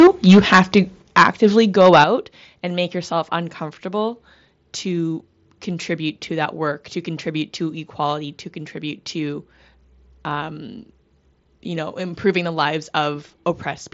you. You have to actively go out and make yourself uncomfortable to contribute to that work, to contribute to equality, to contribute to, um, you know, improving the lives of oppressed